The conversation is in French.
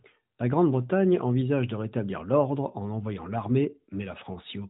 La Grande-Bretagne envisage de rétablir l'ordre en envoyant l’armée mais la France s'y